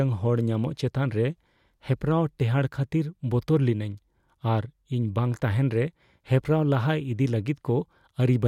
ᱦᱚᱲ ᱧᱟᱢᱚᱜ ᱪᱮᱛᱟᱱ ᱨᱮ ᱦᱮᱯᱨᱟᱣ ᱴᱮᱦᱟᱸᱰ ᱠᱷᱟᱹᱛᱤᱨ ᱵᱚᱛᱚᱨ ᱞᱤᱱᱟᱹᱧ ᱟᱨ ᱤᱧ ᱵᱟᱝ ᱛᱟᱦᱮᱱ ᱨᱮ ᱦᱮᱯᱨᱟᱣ ᱞᱟᱦᱟ ᱤᱫᱤ ᱞᱟᱹᱜᱤᱫ ᱠᱚ ᱟᱹᱨᱤᱵᱟᱸᱫᱤ